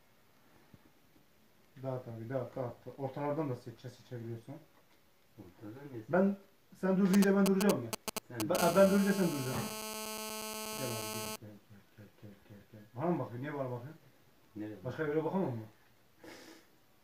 Dağıt abi daha dağıt. Ortalardan da seçe seçebiliyorsun. Ortadan ne? Ben sen dur deyince ben duracağım ya. Sen Ben, ben durunca sen duracaksın. Gel abi gel gel gel gel gel gel. gel. Bana mı bakıyorsun? Niye bana bakıyorsun? Nereye bak? Başka yere bakamam mı?